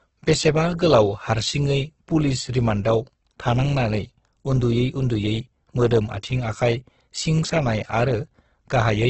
बेसेबा गोलाउ हार्सिङै पुलिस रिमान्दआव थानांनानै उन्दुयै उन्दुयै मोदोम आथिं आखाइ सिं सानाय आरो गाहाइयै